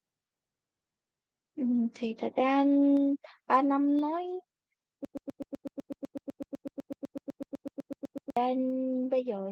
Ừ, thì thật ra ba năm nói ra bây giờ